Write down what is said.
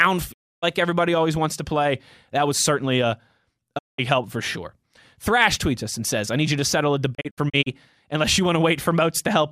downfield like everybody always wants to play. That was certainly a, help for sure. Thrash tweets us and says, I need you to settle a debate for me unless you want to wait for Moats to help